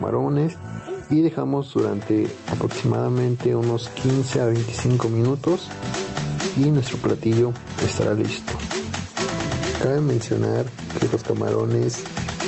camarones y dejamos durante aproximadamente unos 15 a 25 minutos y nuestro platillo estará listo. Cabe mencionar que los camarones